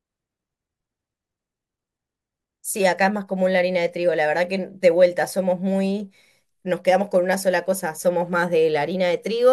Sí, acá es más común la harina de trigo. La verdad que de vuelta somos muy, nos quedamos con una sola cosa. Somos más de la harina de trigo